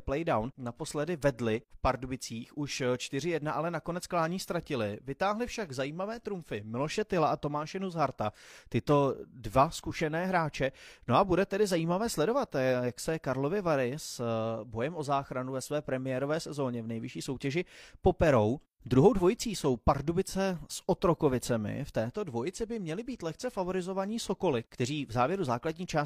playdown. Naposledy vedli v Pardubicích už 4-1, eh, ale nakonec klání ztratili. Vytáhli však zajímavé trumfy Miloše Tyla a Tomáše Nuzharta, tyto dva zkušené hráče. No a bude tedy zajímavé sledovat, eh, jak se Karlovy Vary s eh, bojem o záchranu ve své premiérové sezóně v nejvyšší soutěži poperou. Druhou dvojicí jsou Pardubice s Otrokovicemi. V této dvojici by měli být lehce favorizovaní Sokoly, kteří v závěru základní části